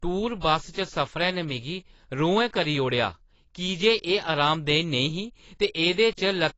tour bus च सफरै ने मिगी रोहैं करी ओड़ेआ की जे एह् अरामदेह् नेईं ही ते एह्दे च ल'त्तां